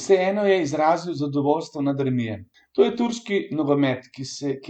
Vseeno je izrazil zadovoljstvo nad remijem: 'To je turški nogomet, ki